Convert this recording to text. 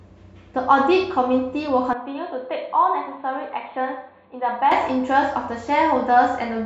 the audit committee will continue to take all necessary actions in the best interest of the shareholders and the